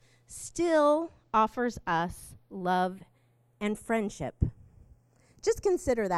still offers us love and friendship. Just consider